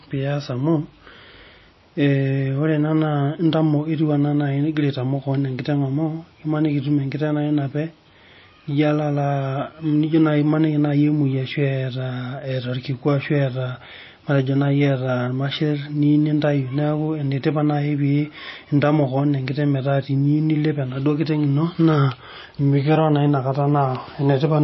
pee eyas amu ore ena etieu enaa egira aitamok kewon enkiteng amu emaniki etum enkiteng naape emaniki emoji ashu etaa irkiku ashu etaa irmasheren niyieu nintau neeku enetipat naajii pee entamok kewon enkiteng meta teniyieu nilep enaduo kiteng eno nimikirua naa enetipat